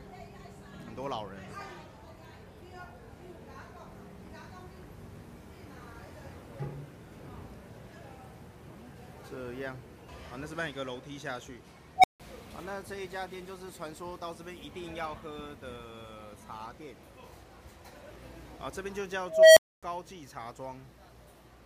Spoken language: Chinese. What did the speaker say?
很多老人。这样啊，那这边有个楼梯下去啊，那这一家店就是传说到这边一定要喝的茶店。啊，这边就叫高记茶庄。